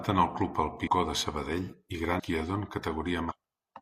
en el Club Alpí Falcó de Sabadell i gran esquiador en categoria